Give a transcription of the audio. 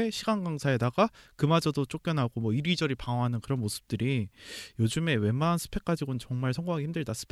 시간 강사에다가 그마저도 쫓겨나고 뭐 이리저리 방어하는 그런 모습들이 요즘에 웬만한 스펙 가지고는 정말 성공하기 힘들다 스펙